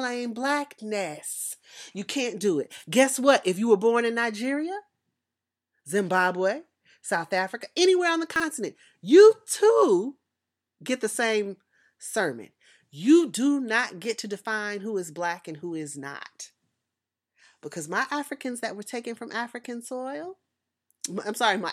claim blackness. You can't do it. Guess what? If you were born in Nigeria, Zimbabwe, South Africa, anywhere on the continent, you too get the same sermon. You do not get to define who is black and who is not. Because my Africans that were taken from African soil, I'm sorry, my